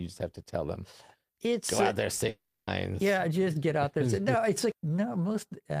you just have to tell them, it's go out there, say lines. Yeah, just get out there. Say, no, it's like no. Most